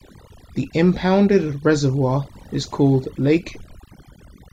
The impounded reservoir is called Lake